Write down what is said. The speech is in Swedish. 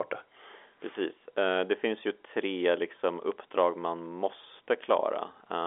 karta. Precis. Eh, det finns ju tre liksom uppdrag man måste klara